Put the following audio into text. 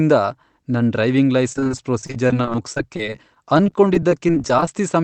ನನ್ driving licence ಪ್ರೊಸೀಜರ್ನ ಮುಗ್ಸಕ್ಕೆ ಅನ್ಕೊಂಡಿದ್ದಕಿಂತ್ ಜಾಸ್ತಿ ಸಮ್ಯ